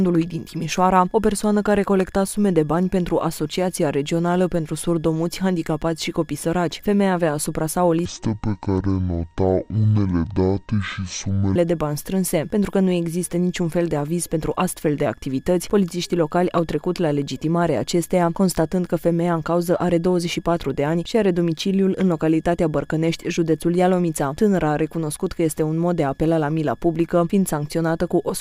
din Timișoara o persoană care colecta sume de bani pentru Asociația Regională pentru Surdomuți, Handicapați și Copii Săraci. Femeia avea asupra sa o listă pe care nota unele date și sumele de bani strânse. Pentru că nu există niciun fel de aviz pentru astfel de activități, polițiștii locali au trecut la legitimarea acesteia, constatând că femeia în cauză are 24 de ani și are domiciliul în localitatea Bărcănești, județul Ialomița. Tânăra a recunoscut că este un mod de apel la mila publică, fiind sancționată cu